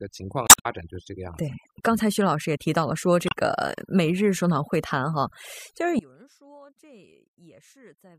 个情况现在发展就是这个样子。对，刚才徐老师也提到了，说这个美日首脑会谈哈，就是